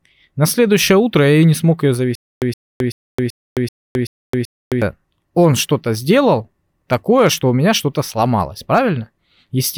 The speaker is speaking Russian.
На следующее утро я не смог ее завести. он что-то сделал такое, что у меня что-то сломалось, правильно?